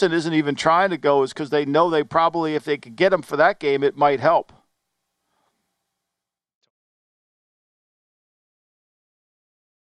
isn't even trying to go is because they know they probably, if they could get him for that game, it might help. Totally with you. Totally with you. And I, I really, I know this Miami team is